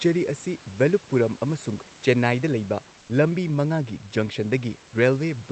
ꯑꯁꯤ ꯚꯦꯂꯨꯞꯄꯨꯔꯝ ꯑꯃꯁꯨꯡ ꯆꯦꯟꯅꯥꯏꯗ ꯂꯩꯕ ꯂꯝꯕꯤ ꯃꯉꯥꯒꯤ ꯖꯪꯁꯟꯗꯒꯤ ꯔꯦꯜꯋꯦ